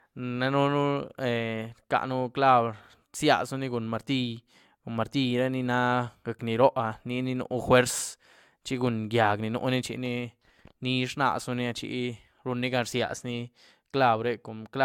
Danën rcanú clab´, rzíázyën cun martilly, martilly re ni na gyíec´ni ró áh, niní nú juerz, chi cun gyiag ni núní chi nizh rnazën chi run ni gan rzíázní ni clab´re cun clab´